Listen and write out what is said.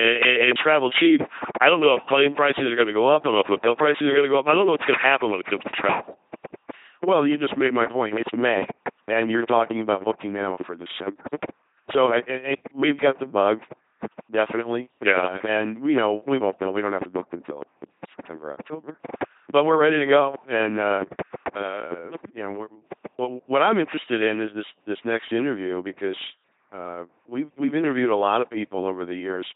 and, travel cheap. I don't know if plane prices are going to go up. I don't know if hotel prices are going to go up. I don't know what's going to happen when it comes to travel. Well, you just made my point. It's May, and you're talking about booking now for December. So I, I, we've got the bug, definitely. Yeah. Uh, and we know, we both know, we don't have to book until September, October, but we're ready to go. And, uh, uh, you know, what, what I'm interested in is this, this next interview because uh, we've, we've interviewed a lot of people over the years